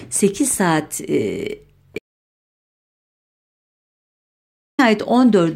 8 saat e, nihayet 14.